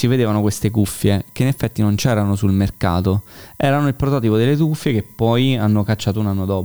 si vedevano queste cuffie che in effetti non c'erano sul mercato, erano il prototipo delle cuffie che poi hanno cacciato un anno